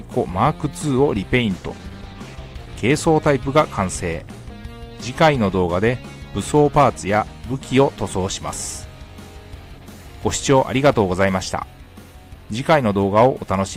古マーク2をリペイント軽装タイプが完成次回の動画で武装パーツや武器を塗装しますご視聴ありがとうございました次回の動画をお楽し